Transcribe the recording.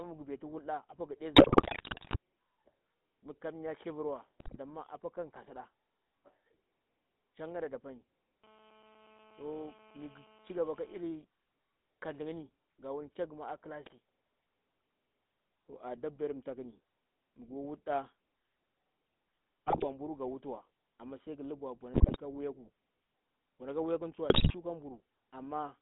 migi baiti wulɗa apa ngadai mar wa. ami kamya hivirwa dama apa ka damma apa kamga ka siɗa. Nshanga da dapani migu likma ka dili nkaldu yini achaga a klasi. Toh a dabba yar ntamku ni mu nguwulɗa a nbwa mburu nga wuutwa ama sai mgua libaw mbwanati ka wuyaku mbwana ka wuyak un tsuwa chiju ka mburu ama